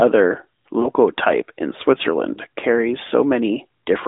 other loco type in Switzerland carries so many different